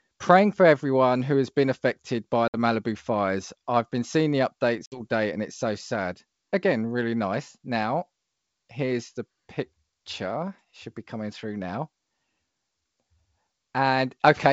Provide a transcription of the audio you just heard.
praying for everyone who has been affected by Malibu fires. I've been seeing the updates day and it's so sad. Again, really nice. Now, here's the picture. Should be coming through now and okay,